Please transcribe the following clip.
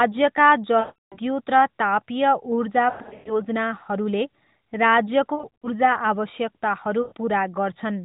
राज्यका जलविद्युत र तापीय ऊर्जा परियोजनाहरूले राज्यको ऊर्जा आवश्यकताहरू पुरा गर्छन्।